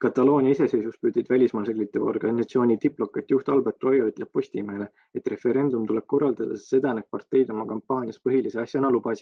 Kataloonia iseseisvuspüüdeid välismaal selgitava organisatsiooni Diplocat juht Albert Royo ütleb Postimehele, et referendum tuleb korraldada, sest seda need parteid oma kampaanias põhilise asjana lubasid.